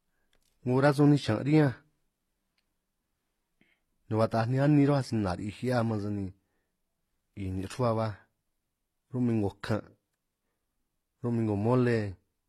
'Ngo rasun min xiñan' riñanj ba taaj ni anin rruhuaj si nari' ki'hia man, sani 'i nin' ruhua baj ro'min 'ngo kan' ro'min 'ngo mole,